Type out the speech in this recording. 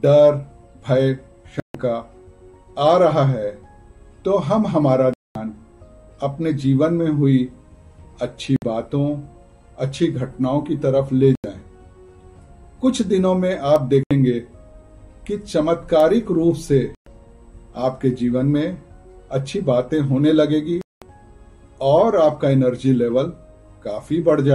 डर भय शंका आ रहा है तो हम हमारा ध्यान अपने जीवन में हुई अच्छी बातों अच्छी घटनाओं की तरफ ले जाएं। कुछ दिनों में आप देखेंगे कि चमत्कारिक रूप से आपके जीवन में अच्छी बातें होने लगेगी और आपका एनर्जी लेवल काफी बढ़